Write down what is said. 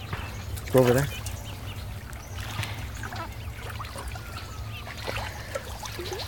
go over there.